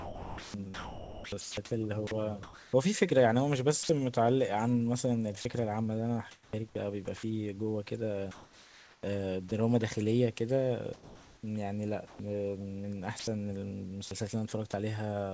عامة من المسلسلات اللي هو هو في فكرة يعني هو مش بس متعلق عن مثلا الفكرة العامة اللي أنا حكيتها لك بقى بيبقى فيه جوه كده آه، دراما داخلية كده يعني لأ م- من أحسن المسلسلات اللي أنا اتفرجت عليها